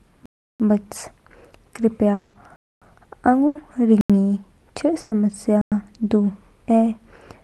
बच। कृपया आंगू रिंगी छ समस्या दू ऐ